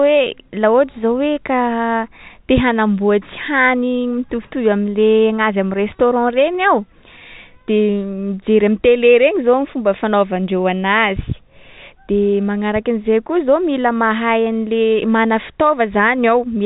hoe- laha ohatsy zao hoe ka te hanamboatsy hany mitovitovy am’le gnazy am'restaurant reny aho, de mijery am'télé regny zaho ny fomba fanaovandreo anazy. De magnaraky an’zay koa zao mila mahay an’le- mana fitaova zany aho,